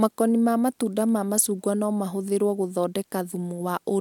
Makoni ma matunda ma macungwa no mahũthĩrwo gũthondeka thumu wa